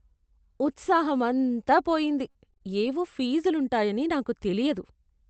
ఉత్సాహం అంతా పోయింది. ఏవో ఫీజులుంటాయని నాకు తెలియదు.